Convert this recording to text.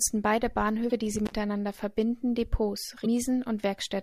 nutzten beide Bahnhöfe die sie miteinander verbindenden Depots, Remisen und Werkstätten.